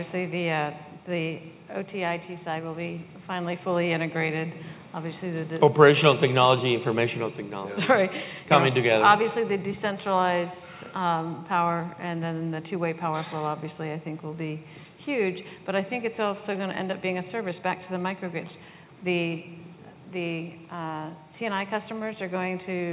obviously, the, uh, the OTIT side will be finally fully integrated obviously the, operational technology, informational technology. Sorry, coming together. Obviously, the decentralized um, power and then the two-way power flow. Obviously, I think will be huge. But I think it's also going to end up being a service back to the microgrids. The the uh, C&I customers are going to